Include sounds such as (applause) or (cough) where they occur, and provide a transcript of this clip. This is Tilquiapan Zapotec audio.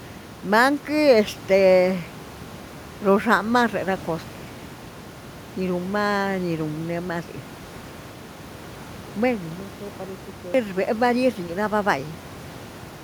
mankie este, xoxamaꞌ axexakoꞌxteꞌ yirumar yiru nemaseꞌe, bennu (unintelligible) erbeꞌe mariexieꞌ xababayꞌ